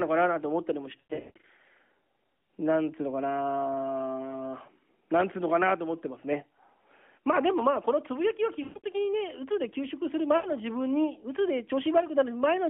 のかななんて思ったりもして、なんつうのかななんつうのかなと思ってますね。まあでもまあ、このつぶやきは基本的にね、うつで休職する前の自分に、うつで調子悪くなる前の